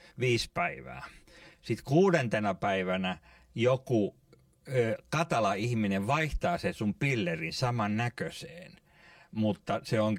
viisi päivää. Sitten kuudentena päivänä joku ö, katala ihminen vaihtaa sen sun pillerin saman näköiseen, mutta se